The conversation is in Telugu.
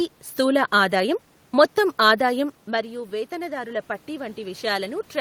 స్థూల ఆదాయం, మొత్తం ఆదాయం మరియు వేతనదారుల పట్టీ వంటి విషయాలను ట్రాక్